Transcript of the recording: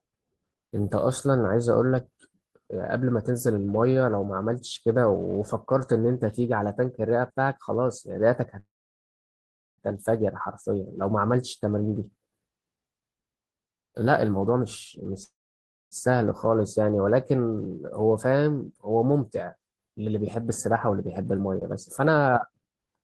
انت اصلا عايز اقول لك قبل ما تنزل المية لو ما عملتش كده وفكرت ان انت تيجي على تانك الرئة بتاعك خلاص رئتك هتنفجر حرفيا لو ما عملتش التمارين دي لا الموضوع مش مش سهل خالص يعني ولكن هو فاهم هو ممتع للي بيحب السباحة واللي بيحب المية بس فأنا